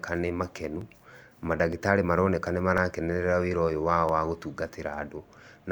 nĩ makenu mandagĩtarĩ nĩ maroneka nĩ marakenerera wĩra ũyũ wao wa gũtungatĩra andũ na